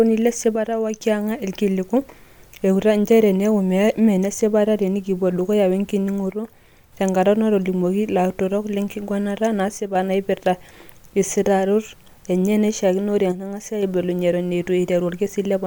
le sipata Wakiaga ilkiliku, euta njere keeku mee enesipata tenikipuo dukuya we nkinining'o tenkata natolimutuo lautarok nkikilikuanat naasipa naipirta esiitaroot enye naishakinore nengasi aibalunye eton eitu eiteru olkesi